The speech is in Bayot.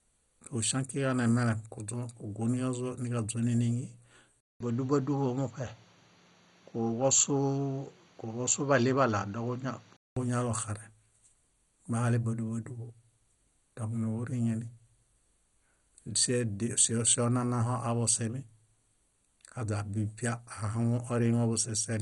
kuġuŝaŋ kíġi anemelem kuguniġaźonen éñi. Bádubaduḃomuṗe, kuḃosu kuḃosu baɭiḃaɭa doġuña- boġuñaloxaren bahale bádubaduḃo dõk niġuriŋeni sionanaho aḃosemi aźabibia ahaŋun oriŋe busiseli.